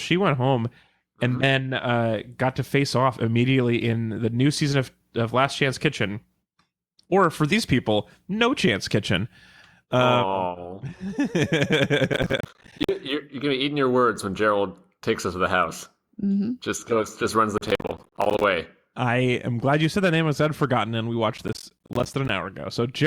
she went home and then uh, got to face off immediately in the new season of, of Last Chance Kitchen, or for these people, No Chance Kitchen. Um, oh, you, you're, you're gonna be eating your words when Gerald takes us to the house. Mm-hmm. Just goes, just runs the table all the way. I am glad you said that name i said forgotten, and we watched this less than an hour ago. So